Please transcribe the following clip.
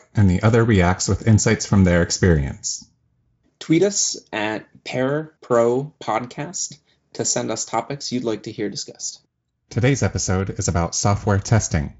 and the other reacts with insights from their experience. Tweet us at PairProPodcast to send us topics you'd like to hear discussed. Today's episode is about software testing.